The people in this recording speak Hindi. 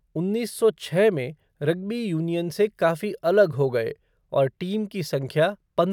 उन्नीस सौ छः में रग्बी यूनियन से काफी अलग हो गए और टीम की संख्या